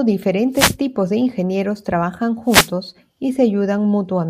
diferentes tipos de ingenieros trabajan juntos y se ayudan mutuamente.